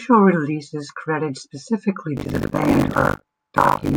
releases credited specifically to the band are documented